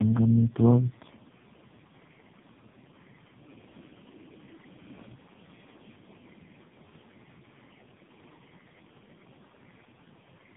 eng amitwogik.